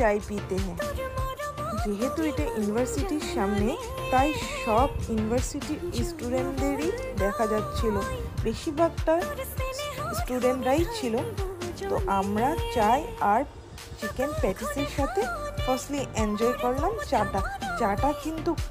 চাই পিতে হ্যাঁ যেহেতু এটা ইউনিভার্সিটির সামনে তাই সব ইউনিভার্সিটির স্টুডেন্টদেরই দেখা যাচ্ছিলো বেশিরভাগটা স্টুডেন্টরাই ছিল তো আমরা চাই আর চিকেন প্যাটিসের সাথে ফার্স্টলি এনজয় করলাম চাটা চাটা কিন্তু